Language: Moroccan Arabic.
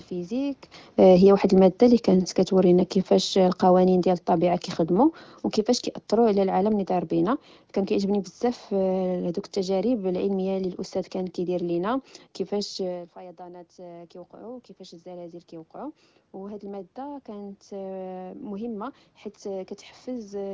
الفيزيك، هي واحد المادة لكانت كتورينا كيفاش القوانين ديال الطبيعة كخدمو، وكفاش كأترو على العالم اللي داير بنا. كان كيعجبني بزاف هادوك التجارب العملية للأستاد كان كدير لنا، كفاش الفيضانات كوقعو، وكفاش الزلازل كوقعو. وهاد المادة كانت مهمة، حيث كتحف